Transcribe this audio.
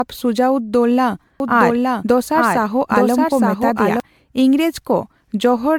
ᱥᱩᱡᱟᱼᱩᱫᱼᱫᱳᱞᱞᱟ ᱟᱨ ᱫᱚᱥᱟᱨ ᱥᱟᱦᱚ ᱟᱞᱚᱢ ᱠᱚ ᱢᱮᱛᱟᱫᱮᱭᱟ ᱤᱝᱨᱮᱡᱽᱠᱚ ᱡᱚᱦᱚᱲ